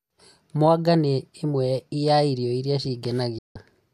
Mwanga nĩ ĩmwe ya irio iria cingenagia